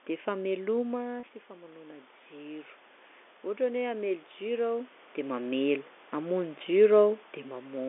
de fameloma sy famonoana jiro, ohatra ny hoe hamelo jiro aho de mamelo, hamono jiro aho de mamono.